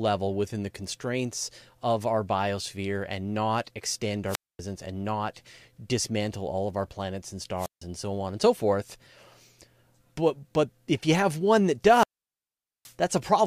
level within the constraints of our biosphere and not extend presence and not dismantle all of our planets and stars and so on and so forth. But but if you have one that that's a problem